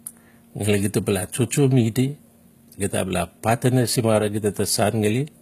ngali gita bala tsotso mi di, gita bala patinai semara gita ta san